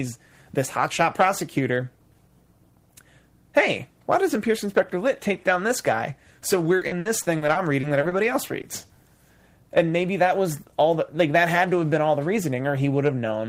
he's this hotshot prosecutor, hey, why doesn't Pearson Specter Litt take down this guy? So we're in this thing that I'm reading that everybody else reads. And maybe that was all the like that had to have been all the reasoning, or he would have known.